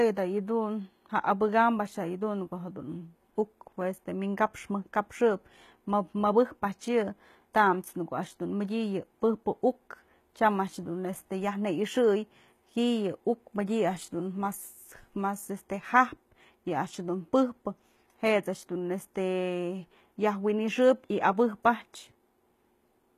da yë dun, abëkam a'ax da yë dun në ko'o jedun uk wi'inkap jëjkapxëp, mëbëj a'ax yë tams në ko'o a'axdu mëdyë yë pëjpë uk tyam a'ax dun este yaj në i'ixëy, ji'i yë uk mëdyë a'ax dun mas, mas este jajpë, yë a'ax dun pëjpë, jet's a'ax dun este yaj wi'in i'ixëp y abëj a'ax.